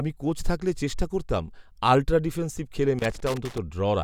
আমি কোচ থাকলে চেষ্টা করতাম, আলট্রা ডিফেন্সিভ খেলে ম্যাচটা অন্তত ড্র